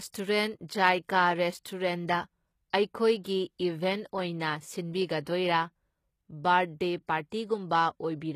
Restaurant ꯖꯥꯏꯀꯥ ꯔꯦꯁꯇꯣꯔꯦꯟꯠꯗ ꯑꯩꯈꯣꯏꯒꯤ ꯏꯚꯦꯟꯠ ꯑꯣꯏꯅ ꯁꯤꯟꯕꯤꯒꯗꯣꯏꯔꯥ? ꯕꯥꯔꯠꯗꯦ ꯄꯥꯔꯇꯤꯒꯨꯝꯕ ꯑꯣꯏꯕꯤꯔꯕ꯭ꯔꯥ?